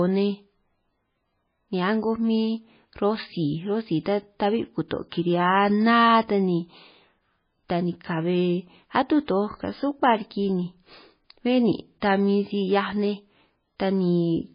nej, ni a'ngo min rosi rosi ta ta'bi kuto' kirihia ná ta ni ta ni ka'be atuj toj kasuka riki ni, bé nin' ta min si 'hiaj nej ta ni